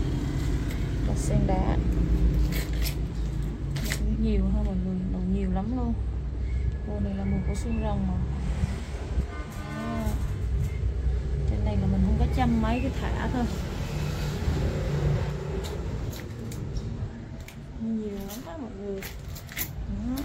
và sen đá nhiều ha mọi người nụ nhiều lắm luôn cô này là mùa của xương rồng mà à. trên này là mình không có chăm mấy cái thả thôi nhiều lắm á mọi người